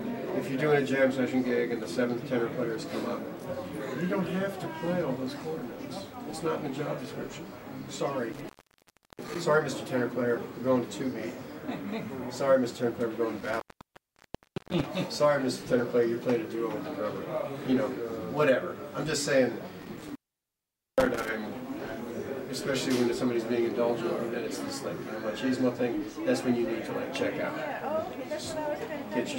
if you're doing a jam session gig and the seventh tenor players come up, you don't have to play all those chord notes. It's not in the job description. Sorry. Sorry, Mr. Tenor player, we're going to two beat. Sorry, Mr. Tenor player, we're going to Sorry, Mr. Tenor player, you're playing a duo with the drummer. You know, whatever. I'm just saying, paradigm especially when somebody's being indulgent and it's this like you know, machismo thing, that's when you need to like check out. Just oh, get